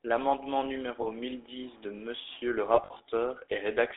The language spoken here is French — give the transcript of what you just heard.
L’amendement numéro mille dix de Monsieur le rapporteur est